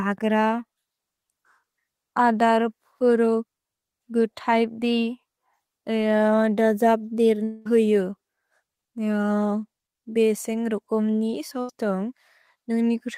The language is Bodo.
सग्र। अद रुपुरुक् गु त्य्पे दि द जप् दिर् हुयु। भेसेन्ग् रुकुम् नि सोस् दोन्ग्। नुन्ग्